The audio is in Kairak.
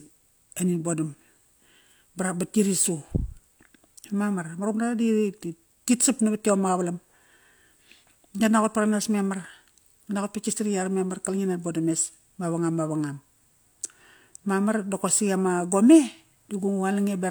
anin bodam, bara, bat tki risu. Mamar, ma ruqup nara di ri, ri, tit sap navat yom ma qavalam. Ngia naqot paranas memar, ngia naqot pat tki sariyar memar, kale ngi na bodames mavangam, mavangam. Mamar, dokosi ama gome, di gu nga lange